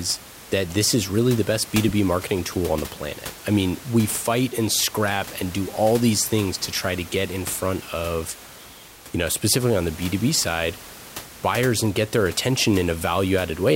that this is really the best B2B marketing tool on the planet. I mean, we fight and scrap and do all these things to try to get in front of, you know, specifically on the B2B side, buyers and get their attention in a value added way,